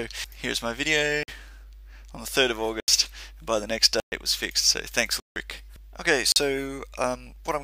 here's my video on the 3rd of August. By the next day it was fixed, so thanks Ulrich. Okay, so um, what I'm